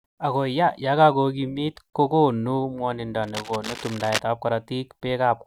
Ako ya kakokimit kokonu ,mwanindo ne konu tumdaet ab karotik, beek ab